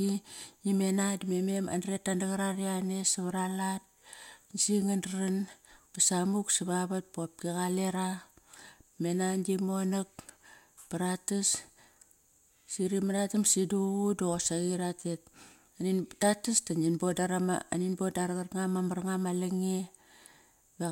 ime nan da me mem andret ana qarare anes savar alat dasi ngan dran basamuk savavat bopki qalera, me nan gi monak bratas si rimanatam si duququ dosaqi ratet. Ratas da ngin boda rama, ngin boda ra qarkanga ma mar nga ma lange ve